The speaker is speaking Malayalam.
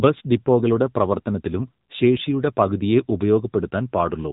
ബസ് ഡിപ്പോകളുടെ പ്രവർത്തനത്തിലും ശേഷിയുടെ പകുതിയേ ഉപയോഗപ്പെടുത്താൻ പാടുള്ളൂ.